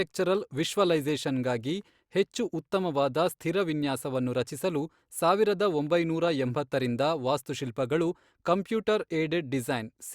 architectural visualisation ಗಾಗಿ ಹೆಚ್ಚು ಉತ್ತಮವಾದ ಸ್ಥಿರ ವಿನ್ಯಾಸವನ್ನು ರಚಿಸಲು ಸಾವಿರದ ಒಂಬೈನೂರಾ ಎಂಭತ್ತರಿಂದ ವಾಸ್ತುಶಿಲ್ಪಗಳು ಕಂಪ್ಯೂಟರ್ ಏಡೆಡ್ ಡಿಸೈನ್